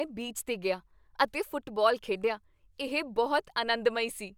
beach 'ਤੇ ਗਿਆ ਅਤੇ ਫੁੱਟਬਾਲ ਖੇਡਿਆ ਇਹ ਬਹੁਤ ਅਨੰਦਮਈ ਸੀ